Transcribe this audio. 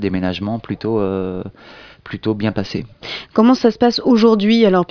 déménagement plutôt plutôt bien passé. Comment ça se passe aujourd'hui alors